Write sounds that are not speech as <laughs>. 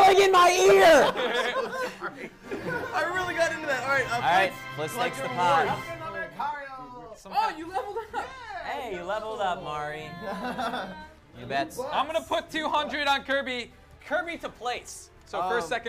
yelling in my ear! <laughs> Alright, uh, Alright, Fliss takes the pot. Oh, you leveled up! Yeah, hey, you leveled up, Mari. <laughs> you bet. I'm gonna put 200 on Kirby. Kirby to place. So um, first, second,